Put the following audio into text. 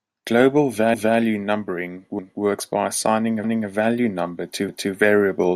Global value numbering works by assigning a value number to variables